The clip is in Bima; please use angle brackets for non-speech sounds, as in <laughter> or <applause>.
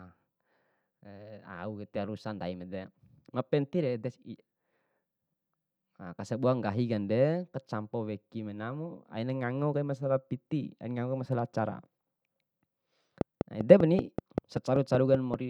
<hesitation> auk tira urusan ndaim ede, mapentire edesi <unintelligible> kasabua nggahi akande, kacampo weki menamu, aina ngango kaim masalah piti, aina ngango masalah acara, edem pani secaru caru kain mori